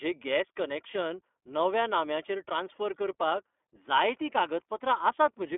gas connection नव्या नाम्याचेर transfer करपाक जाय तीं कागदपत्रां आसात